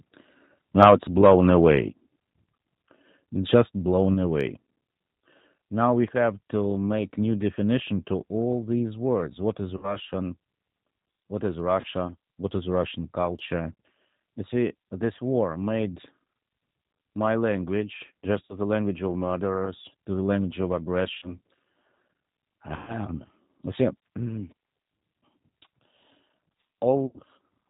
Now it's blown away. It's just blown away. Now we have to make new definition to all these words. What is Russian? What is Russia? What is Russian culture? You see, this war made my language just the language of murderers, to the language of aggression. Um, you see, all